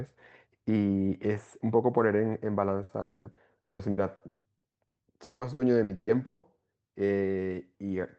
es. Y es un poco poner en, en balanza pues mira, soy más dueño de mi tiempo eh, y a-